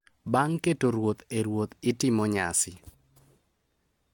Bang’ keto ruoth e ruoth, itimo nyasi